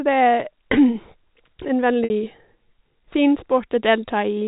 det er en veldig fin sport å delta i